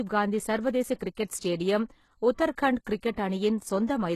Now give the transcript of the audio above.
காந்தி சர்வதேச cricket stadium Uttarakhand cricket அணியின் சொந்த